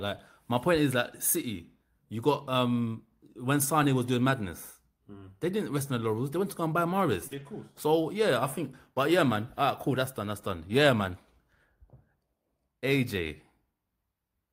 Like my point is that like, City, you got um when Sane was doing madness, mm. they didn't rest on the laurels. They went to go and buy Mahrez. Yeah, cool. So yeah, I think. But yeah, man. Ah, right, cool. That's done. That's done. Yeah, man. AJ.